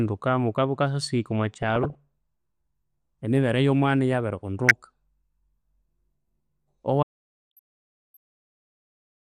iyahindukamu. Ghukabya ghukasasahika omwakyalu, emibere eyomwana iyabirihinduka. Owakera indi